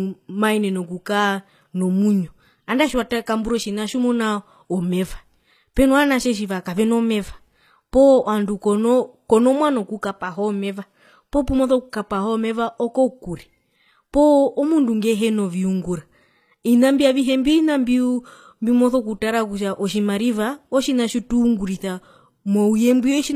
maenene okukaa nomwinyo andae tjiwata tjiwakambura otjina tjimuna omeva peno vanatje tjiva kaveno meva poo ovandu kono konomwano wokukapaha omeva poo pumoso kukapaha omeva okokure poo mundu nguhena viungura ovina mbi avihe mbi ovina mbiuu mbimoso kutara kutja otjimariva otjina tjitungurisa mouye mbwi otjina